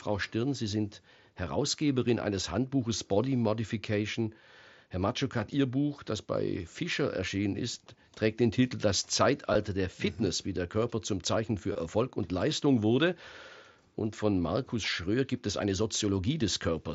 Frau Stirn, Sie sind Herausgeberin eines Handbuches Body Modification. Herr Matschuk hat Ihr Buch, das bei Fischer erschienen ist, trägt den Titel Das Zeitalter der Fitness, wie der Körper zum Zeichen für Erfolg und Leistung wurde. Und von Markus Schröer gibt es eine Soziologie des Körpers,